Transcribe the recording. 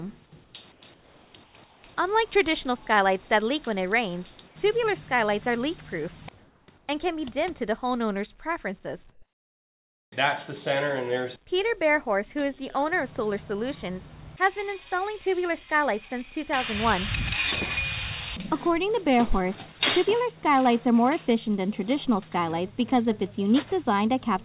Unlike traditional skylights that leak when it rains, tubular skylights are leak-proof and can be dimmed to the homeowner's preferences. That's the center and there's... Peter Bearhorse, who is the owner of Solar Solutions, has been installing tubular skylights since 2001. According to Bearhorse, tubular skylights are more efficient than traditional skylights because of its unique design that captures